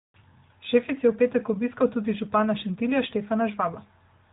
Šefic je v petek obiskal tudi župana Šentilja Štefana Žvaba.